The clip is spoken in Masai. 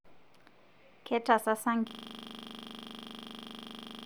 Ketasasa nkitok